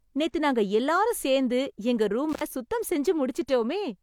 நேத்து நாங்க எல்லாரும் சேர்ந்து, எங்க ரூம சுத்தம் செஞ்சு முடிச்சிட்டோமே.